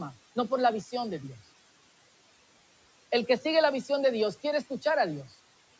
no por la visión de Dios. El que sigue la visión de Dios quiere escuchar a Dios.